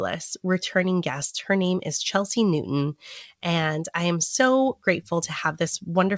returning guest. Her name is Chelsea Newton. And I am so grateful to have this wonderful